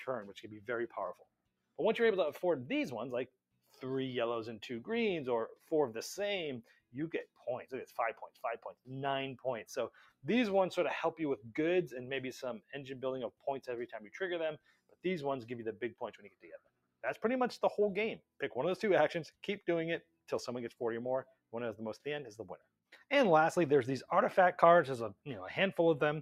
turn, which can be very powerful. But once you're able to afford these ones, like three yellows and two greens or four of the same, you get points. Look, it's five points, five points, nine points. So these ones sort of help you with goods and maybe some engine building of points every time you trigger them. But these ones give you the big points when you get together. That's pretty much the whole game. Pick one of those two actions, keep doing it until someone gets 40 or more. The one who has the most at the end is the winner. And lastly, there's these artifact cards. There's a, you know, a handful of them, and